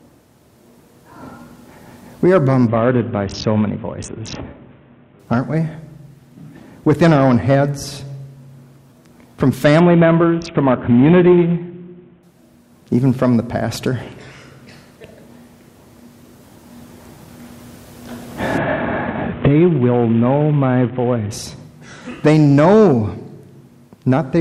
We are bombarded by so many voices, aren't we? Within our own heads, from family members, from our community, even from the pastor. They will know my voice. They know, not they